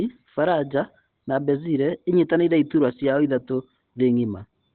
Faraja na Bazile inyitĩrĩire iturwa ciao ithatũ thĩ ng'ima.